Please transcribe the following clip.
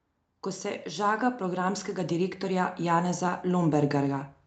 Ko se žaga programskega direktorja Janeza Lombergarja.